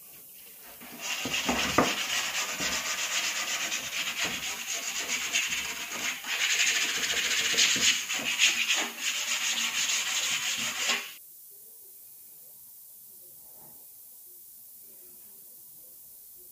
Thank you.